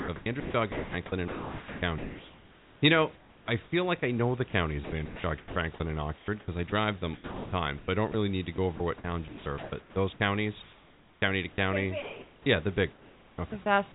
of Androscoggin, Franklin, and Oxford counties. You know, I feel like I know the counties of Androscoggin, Franklin, and Oxford because I drive them all the time, so I don't really need to go over what towns you serve. But those counties, county to county, yeah, the big ones. Okay. It's a vast